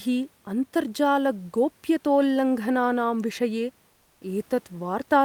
अन्तर्जालगोप्यतोल्लङ्घनानां विषये एतत्